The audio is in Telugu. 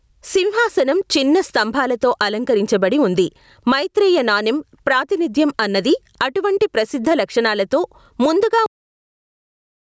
సింహాసనం చిన్న స్తంభాలతో అలంకరించబడి ఉంది, మైత్రేయ నాణెం ప్రాతినిధ్యం అన్నది అటువంటి ప్రసిద్ధ లక్షణాలతో ముందుగా